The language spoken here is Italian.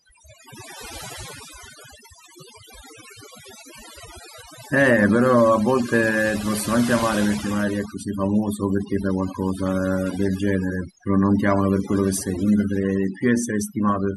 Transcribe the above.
Eh, però a volte ti possono anche amare perché magari ecco, sei famoso, perché fai qualcosa del genere, però non ti amano per quello che sei, quindi preferirei più essere stimato per